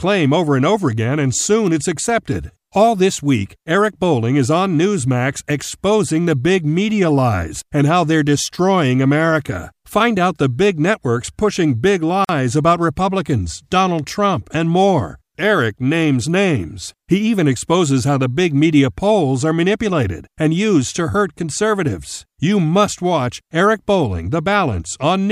claim over and over again, and soon it's accepted. All this week, Eric Bolling is on Newsmax exposing the big media lies and how they're destroying America. Find out the big networks pushing big lies about Republicans, Donald Trump, and more. Eric names names. He even exposes how the big media polls are manipulated and used to hurt conservatives. You must watch Eric Bolling, The Balance, on